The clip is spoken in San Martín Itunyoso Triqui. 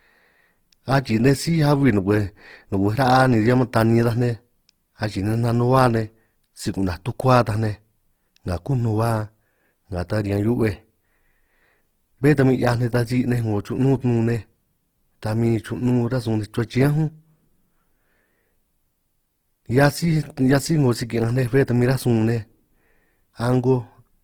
achii nej síj ahui nukwej nukwej ra'a ni riñan mman tanin taj nej, achii nanuhuá nej si ku'naj tukuá ta nej nga kunuhuá nga ta riñan hiu'bej, bé ta min 'hiaj nej ta ri' nej 'ngo ru'nun nun nej ta min ru'nun ránj sun nej ruhua chiñán únj, hiaj síj hiaj síj 'ngo si ki'ñanj nej bé ta min ránj sun nej a'ngoj.